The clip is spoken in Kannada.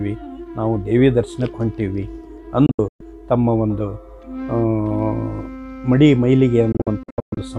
ನಾವು ದೇವಿ ದರ್ಶನಕ್ಕೆ ಹೊಂಟೀವಿ ಅಂದು ತಮ್ಮ ಒಂದು ಮಡಿ ಮೈಲಿಗೆ ಅನ್ನುವಂಥ ಒಂದು